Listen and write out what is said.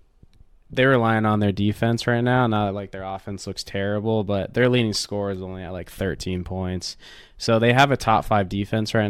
they're relying on their defense right now. Not like their offense looks terrible, but their leading scorer is only at like 13 points. So they have a top five defense right